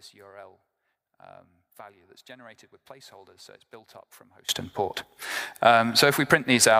this URL um, value that's generated with placeholders, so it's built up from host and port. Um, so if we print these out,